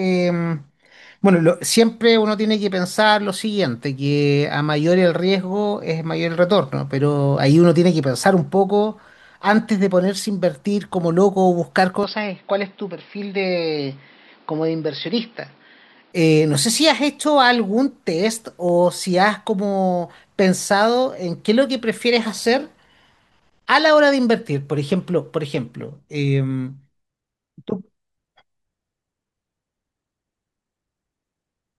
eh, bueno, lo- siempre uno tiene que pensar lo siguiente, que a mayor el riesgo es mayor el retorno, pero ahí uno tiene que pensar un poco antes de ponerse a invertir como loco o buscar cosas, es cuál es tu perfil de, como de inversionista. Eh, no sé si has hecho algún test o si has como pensado en qué es lo que prefieres hacer A la hora de invertir, por ejemplo, por ejemplo, em, tú-